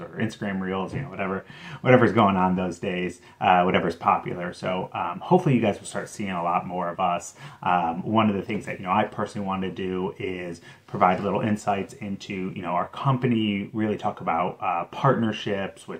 or Instagram reels, you know, whatever whatever's going on those days, uh, whatever's popular. So um, hopefully you guys will start seeing a lot more of us. Um, one of the things that you know I personally want to do is provide little insights into you know our company really talk about uh, partnerships